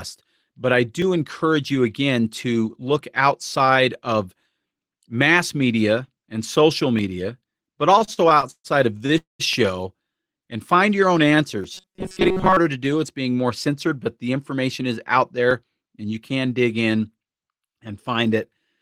but I do encourage you again to look outside of mass media and social media, but also outside of this show and find your own answers. It's getting harder to do, it's being more censored, but the information is out there and you can dig in and find it. I